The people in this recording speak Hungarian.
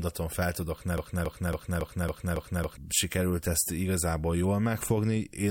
mondaton fel tudok sikerült ezt igazából jól megfogni. Én